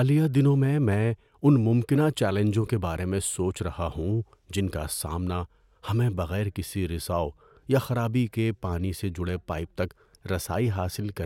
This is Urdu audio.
حالیہ دنوں میں میں ان ممکنہ چیلنجوں کے بارے میں سوچ رہا ہوں جن کا سامنا ہمیں بغیر کسی رِساؤ یا خرابی کے پانی سے جڑے پائپ تک رسائی حاصل